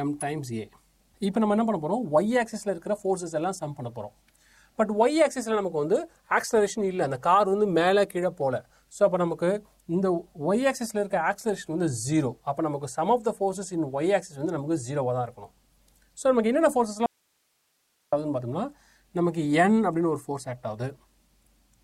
M times A இப்போ நம்ம என்ன பண்ண போகிறோம் ஒய் ஆக்சிஸில் இருக்கிற ஃபோர்ஸஸ் எல்லாம் சம் பண்ண போகிறோம் பட் ஒய் ஆக்சிஸில் நமக்கு வந்து ஆக்சலரேஷன் இல்லை அந்த கார் வந்து மேலே கீழே போகல ஸோ அப்போ நமக்கு இந்த ஒய் ஆக்சிஸில் இருக்க ஆக்சலரேஷன் வந்து ஜீரோ அப்போ நமக்கு sum of the forces in Y axis வந்து நமக்கு ஜீரோவாக தான் இருக்கணும் ஸோ நமக்கு என்னென்ன ஃபோர்ஸஸ்லாம் ஆகுதுன்னு பார்த்தோம்னா நமக்கு என் அப்படின்னு ஒரு ஃபோர்ஸ் ஆக்ட் ஆகுது